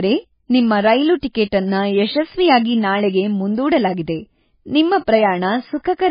ನಿಮ್ಮ ರೈಲು ಟಿಕೆಟನ್ನ ಯಶಸ್ವಿಯಾಗಿ ನಾಳೆಗೆ ಮುಂದೂಡಲಾಗಿದೆ. ನಿಮ್ಮ ಪ್ರಯಾಣ